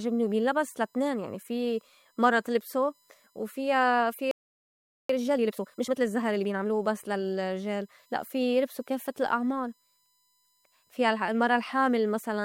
بيعجبني وبينلبس لا تنين يعني في مَرا تلبسو وفيا في رجّال يلبسو مش متل الزّهر الّي بينعملو بس للرجال لأ في يلبسو كافّة الأعمار، فيا المرا الحامل مسلاً